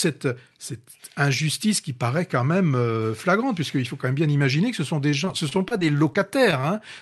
cette, injustice qui paraît quand même euh, flagrante, puisqu'il faut quand même bien imaginer que ce sont des gens, ce sont pas des locataires, hein,